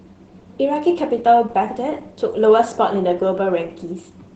Iraqi capital Baghdad took lowest spot on the global rankings